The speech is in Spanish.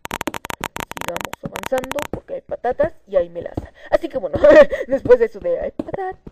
Sigamos avanzando porque hay patatas y hay melaza. Así que bueno, después de eso de hay patatas